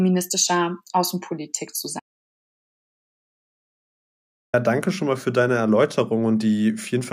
feministischer Außenpolitik zusammen. Ja, danke schon mal für deine Erläuterung und die vielen